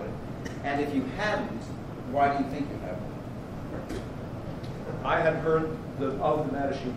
it? And if you hadn't, why do you think you have one? I had heard the, of the Mattachine